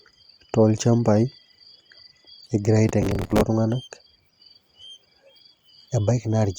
tolchampai, egirae aitengen kulo tunganak, ebaiki naa